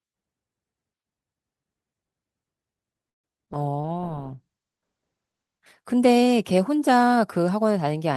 어. 근데 걔 혼자 그 학원에 다닌 게